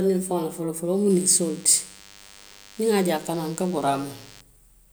foloo foloo wo mu ninsoo le ti, niŋ a n ŋa a je a naa, n ka bori a ma le.